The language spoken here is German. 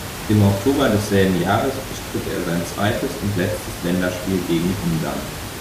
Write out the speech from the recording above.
Im Oktober desselben Jahres bestritt er sein zweites und letztes Länderspiel gegen Ungarn.